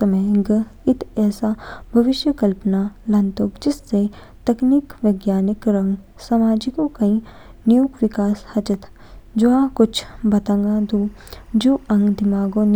समय, ग इद ऐसे भविष्यऊ कल्पना लान्तोक जिसमें तकनीक, विज्ञान रंग समाजऊ कई न्यूग विकास हाचो। जवा कुछ बातंगा दू, जू आंग दिमागऊ